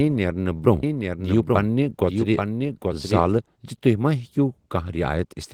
نیرنہٕ برون٘ہہ ، دِیو پننہِ گو٘ژرِ زٲلہِ زِ توہہِ ما ہیكِو كاہنہہ رِعایت